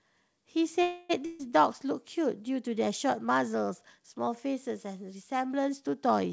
he said these dogs look cute due to their short muzzles small faces and resemblance to toys